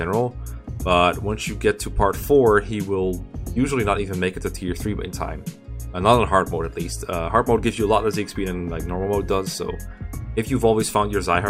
general. But once you get to part 4, he will usually not even make it to tier 3 in time. Uh, not on hard mode at least. Uh, hard mode gives you a lot less XP than like normal mode does, so if you've always found your Zihark